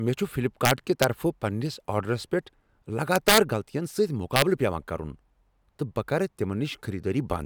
مےٚ چھُ فلیپکارٹ کہ طرفہٕ پننس آرڈرس پیٹھ لگاتار غلطین سۭتۍ مقابلہٕ پیوان کرُن تہٕ بہٕ کرٕ تمن نشہ خریدٲری بنٛد۔